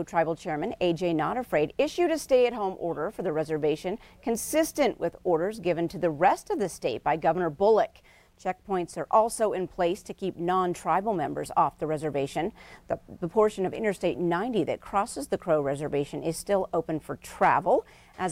Tribal Chairman A.J. Not Afraid issued a stay-at-home order for the reservation consistent with orders given to the rest of the state by Governor Bullock. Checkpoints are also in place to keep non tribal members off the reservation. The, the, portion of Interstate 90 that crosses the Crow Reservation is still open for travel. As